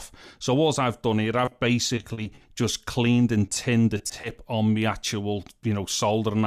So what I've done here, I've basically just cleaned and tinned the tip on the actual, you know, soldering